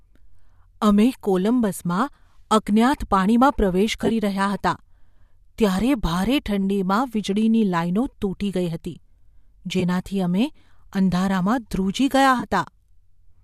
અમે કોલંબસમાં અજ્ઞાત પાણીમાં પ્રવેશ કરી રહ્યા હતા ત્યારે ભારે ઠંડીમાં વીજળીની લાઈનો તૂટી ગઈ હતી, જેનાથી અમે અંધારામાં ધ્રુજી ગયા હતા.